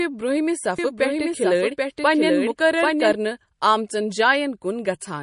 برٛونٛہمہ صفہٕ پٮ۪ٹھٕ کِھلٲڑۍ پنٛنٮ۪ن مقرر کرنہٕ آمژن جاین کن گژھان۔